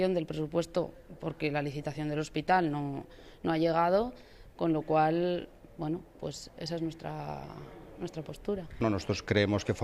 del presupuesto porque la licitación del hospital no, no ha llegado, con lo cual, bueno, pues esa es nuestra nuestra postura. nosotros creemos que